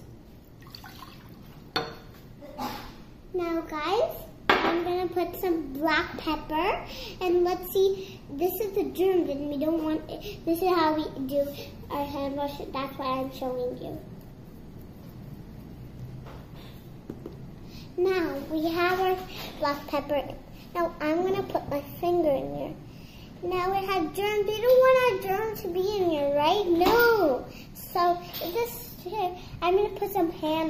Now guys, I'm going to put some black pepper and let's see, this is the germ and we don't want it. This is how we do our hand wash, that's why I'm showing you. Now we have our black pepper. Now I'm gonna put my finger in here. Now it have germs. You don't want our germ to be in here, right? No. So this here, I'm gonna put some hand